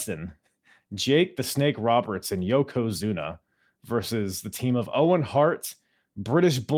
Jake the Snake Roberts, and Yokozuna versus the team of Owen Hart, British